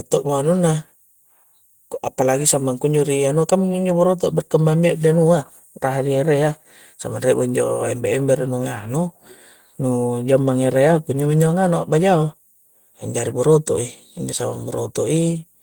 to' mo' anunna, apalagi samang ko injo' ri anua', kang mi injo boroto' berkembang biak di anua' raha di ere'a, sama re' mi injo' ember-embere nu nganu', nu injo' mangerea' kunjo' mi njo nganu a'bajao anjari boroto'i, injo' samang boroto'i,